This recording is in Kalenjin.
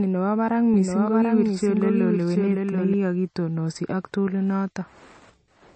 nebo baraak missing kokiwirchii oleloon lewenet nekakitonosi ak tool inoton